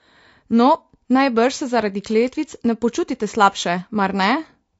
No, najbrž se zaradi kletvic ne počutite slabše, mar ne?